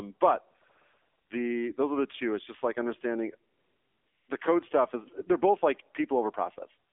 but the those are the two. It's just like understanding the code stuff is they're both like people over process.